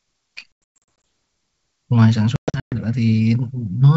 Ngoài sản xuất ra nữa thì nó